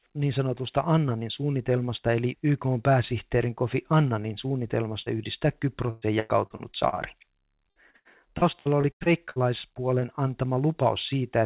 niin sanotusta Annanin suunnitelmasta eli YK pääsihteerin Kofi Annanin suunnitelmasta yhdistää Kyproksen jakautunut saari. Taustalla oli kreikkalaispuolen antama lupaus siitä,